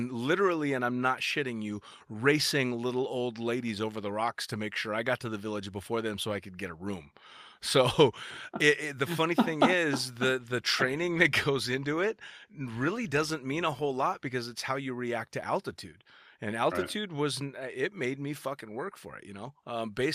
literally, and I'm not shitting you, racing little old ladies over the rocks to make sure I got to the village before them so I could get a room. So it, it, the funny thing is the the training that goes into it really doesn't mean a whole lot because it's how you react to altitude. And altitude right. was it made me fucking work for it, you know. Um, base